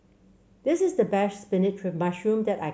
this is the best spinach with mushroom that I